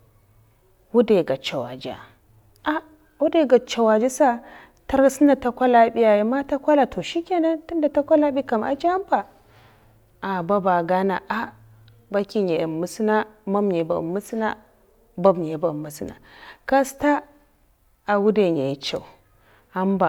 wudai ga chew a'zye'a ah wudai ga chew a za sa atsuna nte kwalabi man nte kwalabi shikena ntunda nte kwalabi a jamba ah baba gana ah bakingaya èn mstina, mam ngya ba en'mtsina bab'ngaya ba n mutsina kat sata an wud ngaya cèw' amba